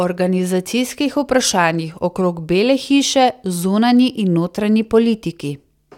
organizacijskih vprašanjih okrog Bele hiše, zunanji in notranji politiki.